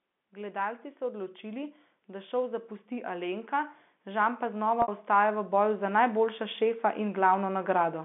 Gledalci so odločili, da šov zapusti Alenka, Žan pa znova ostaja v boju za najboljšega šefa in glavno nagrado.